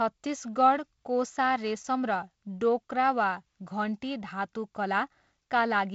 छत्तिसगढ 'कोसा रेसम' र 'डोक्रा वा घन्टी धातु कला' का लागि